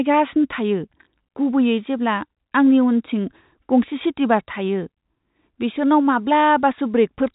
नायगासिनो थायो, गुबैयै जेब्ला आंनि उनथिं गंसे सिटि बास थायो। बिसोरनाव माब्लाबासो ब्रेकफोर